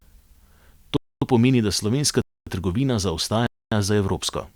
To pomeni, da slovenska trgovina zaostaja za evropsko.